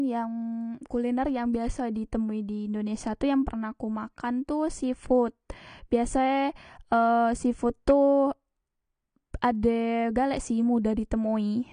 yang kuliner yang biasoe ditemui di indonesia tu yang pernah aku makan tu seafood biase e seafood tu ade galek sih mudah ditemui